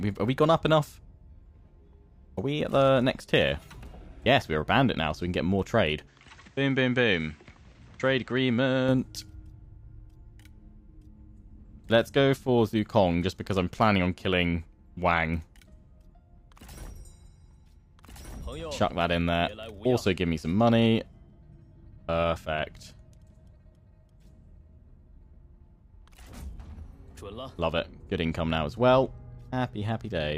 we've, are we gone up enough? Are we at the next tier? Yes, we're a bandit now, so we can get more trade. Boom, boom, boom. Trade agreement. Let's go for Xu Gong, just because I'm planning on killing Wang. Chuck that in there. Also give me some money. Perfect. Love it. Good income now as well. Happy, happy days.